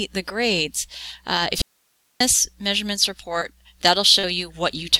the grades. Uh, if this measurements report, that'll show you what you